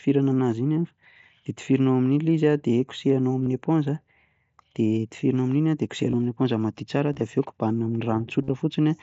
fitifirana anazy iny a de tifirinao amin'iny le izy a de kosehanao amin'ny eponza de tifirinao amin'iny a de kosehanao amin'ny eponza madio tsara de aveo kobanina amin'ny rano tsotra fotsiny